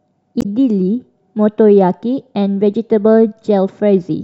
Idili Motoyaki and Vegetable Jalfrezi